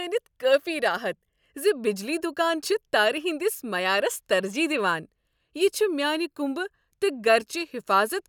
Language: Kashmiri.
زٲنِتھ کٲفی راحت ز بجلی دکان چھ تارِ ہٕندِس معیارس ترجیح دوان۔ یہ چھ میانِہ كمبہٕ تہٕ گرچہ حفاظت